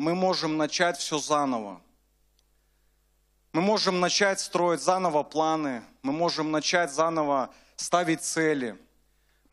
мы можем начать все заново. Мы можем начать строить заново планы, мы можем начать заново ставить цели,